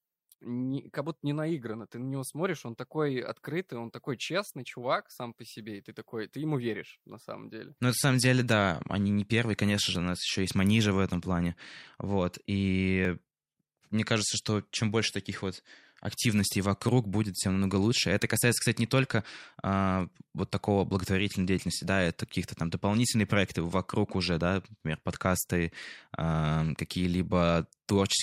не, как будто не наигранно. Ты на него смотришь, он такой открытый, он такой честный чувак сам по себе, и ты такой, ты ему веришь на самом деле. Ну, на самом деле, да, они не первые, конечно же, у нас еще есть манижа в этом плане, вот, и мне кажется, что чем больше таких вот активности вокруг будет всем намного лучше. Это касается, кстати, не только а, вот такого благотворительной деятельности, да, это каких-то там дополнительных проектов вокруг уже, да, например, подкасты, а, какие-либо